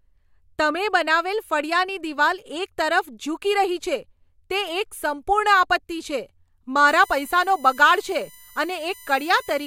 તમે બનાવેલ ફળિયાની દીવાલ એક તરફ ઝૂકી રહી છે, તે એક સંપૂર્ણ આપત્તિ છે, મારા પૈસાનો બગાડ છે અને એક કડિયા